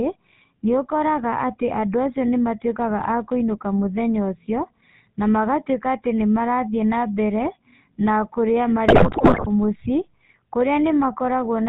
nĩũkoraga atĩ andũ acio nĩmatuĩkaga a kũinũka mũthenya ũcio, na magatuĩka atĩ nĩmarathiĩ nambere, na kũrĩa marĩ o kwao mũciĩ, kũrĩa nĩmakoragwo na